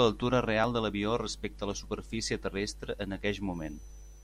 l'altura real de l'avió respecte a la superfície terrestre en aqueix moment.